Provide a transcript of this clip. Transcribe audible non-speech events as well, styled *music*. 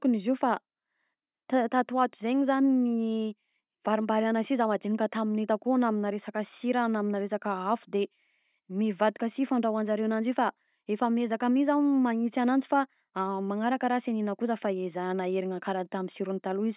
mokony izy io fa ta- tato ho ato zegny zany *hesitation* varimbariàgna si zaho mandinika tamin'ny hitako io aminà resaka sira na tamina resaka afo de mivadika si fandrahoanjareo ananjy io fa efa miezaka si za magnintsy ananjy fa amin'ny magnaraka raha sy agnina kosa fa ezahina aherina karaha tamy sirony taloha izy